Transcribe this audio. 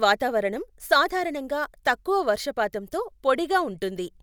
వాతావరణం సాధారణంగా తక్కువ వర్షపాతంతో పొడిగా ఉంటుంది.